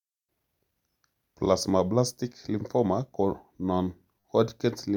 Plasmablastic lymphoma ko non hodgkin